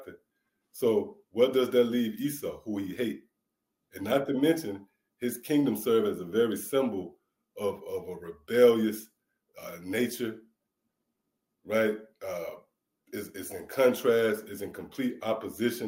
So what does that leave Esau, who he hate? And not to mention, his kingdom served as a very symbol of, of a rebellious uh, nature, right, uh, is, is in contrast, is in complete opposition